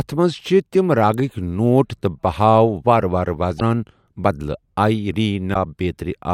اَتھ منٛز چھِ تِم راگٕکۍ نوٹ تہٕ بہاؤ وارٕ وارٕ واضح سوارَن بدلہٕ آ، ری، نا، بیترِ